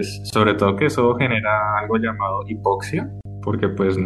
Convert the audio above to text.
sobre todo que eso genera algo llamado hipoxia, porque pues